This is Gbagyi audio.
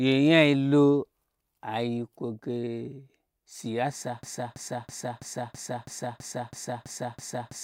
yi nyai lo aiyi kwo ge siyasa